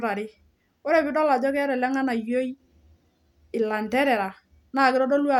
are. Ore peyie idol ele nganayioi ilabdereranaa keitodolu